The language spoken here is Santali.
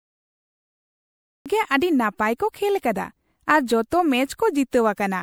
ᱥᱟᱹᱨᱤᱜᱮ ᱟᱹᱰᱤ ᱱᱟᱯᱟᱭ ᱠᱚ ᱠᱷᱮᱞᱟᱠᱟᱫᱟ ᱟᱨ ᱡᱚᱛᱚ ᱢᱮᱪ ᱠᱚ ᱡᱤᱛᱟᱹᱣ ᱟᱠᱟᱱᱟ